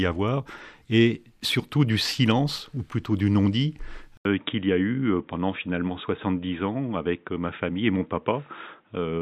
y avoir et surtout du silence, ou plutôt du non-dit, euh, qu'il y a eu euh, pendant finalement 70 ans avec ma famille et mon papa,